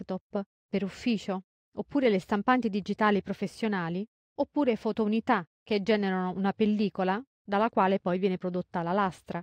desktop per ufficio, oppure le stampanti digitali professionali, oppure fotounità che generano una pellicola dalla quale poi viene prodotta la lastra,